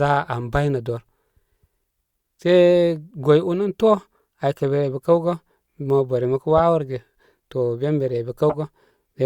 za an baynə don sə gwoi ur nə ən to aykə be re be kəwgə', mo bəri mə kə wawərə ge to ben be re bə kəw gə de